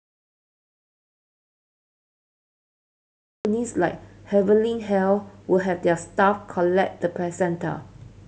companies like Heavenly Health will have their staff collect the placenta